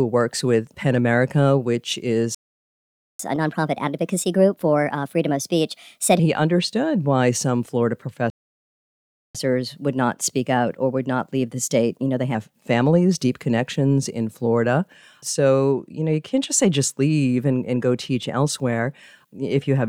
works with PEN America, which is a nonprofit advocacy group for uh, freedom of speech, said he understood why some Florida professors would not speak out or would not leave the state. You know, they have families, deep connections in Florida. So, you know, you can't just say just leave and, and go teach elsewhere. If you have